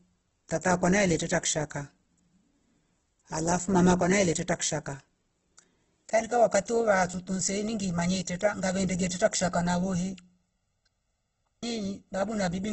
tata kwaneila teta kshaka alafu mama kwanaile teta kshka kainkawa wakato wa tutese ngi manye iteta gavende teta kshka navohe. Iiih babu na bibi